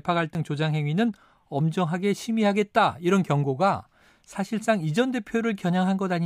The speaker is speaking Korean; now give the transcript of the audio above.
갈등 조장 행위는 엄정하게 심의하겠다. 이런 경고가 사실상 이전 대표를 겨냥한 것 아니냐